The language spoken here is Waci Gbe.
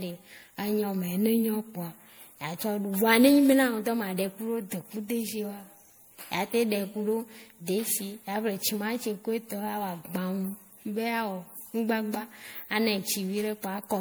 ɖe anyɔme, ne enyo kpoa a tsɔ ɖo, vɔa ne enyi be na wo ŋtɔ ma dɛ kuɖo deku deshi wa, ya tɛ dɛ kuɖo desi. Ya ƒle tsimatsi ku etɔo a wɔ agbã ŋu be ya wɔ ŋugbagba a nɛ etsi viɖe kpoa a kɔ